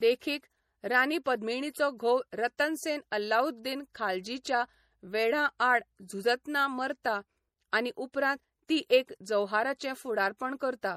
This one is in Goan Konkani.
देखीक, रानी पद्मिणीचो घोव रतन सेन अलाउद्दीन खालजीच्या वेढां आड झुजतना मरता, आनी उपरांत ती एक जौहराचें फुडारपण करता.